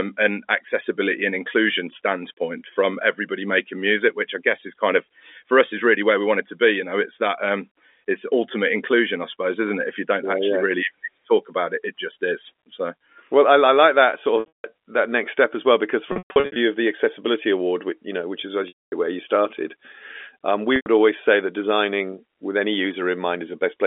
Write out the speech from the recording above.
an accessibility and inclusion standpoint from everybody making music, which I guess is kind of for us is really where we wanted to be. You know, it's that um, it's ultimate inclusion, I suppose, isn't it? If you don't yeah, actually yeah. really talk about it, it just is. So well, I, I, like that sort of that that next step as well because from the point of view of the accessibility award, which, you know, which is as where you started, um, we would always say that designing with any user in mind is the best place